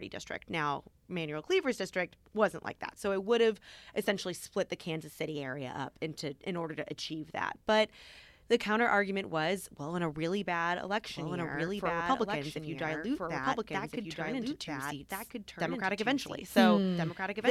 district. Now, Manuel Cleaver's district wasn't like that. So it would have essentially split the Kansas City area up into in order to achieve that. But the counter argument was well in a really bad election year for republicans if you dilute that that could turn into two seats Democratic eventually. So mm. they